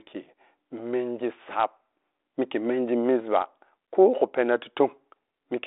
mikhe menyi sab, mikhe mengi mizbahkho khu penna ti ton mikhe